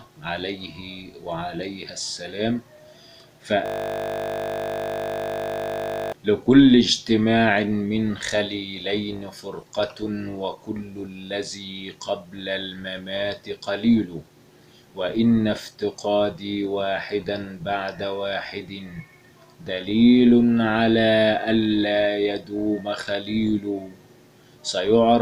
عليه وعليها السلام لكل اجتماع من خليلين فرقة وكل الذي قبل الممات قليل وإن افتقادي واحدا بعد واحد دليل على ألا يدوم خليل سيعرض